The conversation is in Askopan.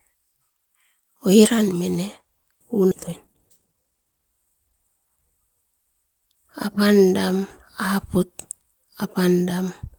oiran mine unat oin apandam aput apandam